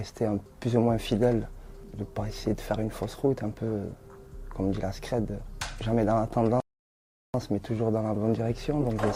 rester plus ou moins fidèle, de ne pas essayer de faire une fausse route, un peu comme dit la Scred, jamais dans la tendance, mais toujours dans la bonne direction. Donc,